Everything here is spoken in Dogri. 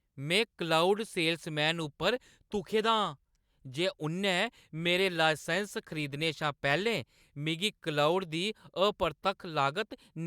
में क्लाउड सेल्समैन पर धुखे दा आं जे उʼन्नै मेरे लाइसैंस खरीदने शा पैह्‌लें मिगी क्लाउड दी अपरतक्ख लागत